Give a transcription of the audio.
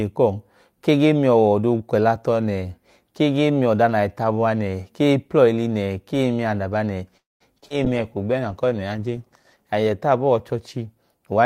Ọda okẹla tọ a nẹ? E ge miyẹ ọọ ọda nẹ a le tu abọ a nẹ? Ka eyi miyẹ uwọ ili nẹ? Ka e i miyẹ uwọ adaba nẹẹ? Ka eyi miyẹ uwọ a jen. A le yẹ tu abọọ, ọchọọchi, e